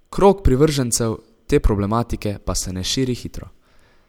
Krog privržencev te problematike pa se ne širi hitro.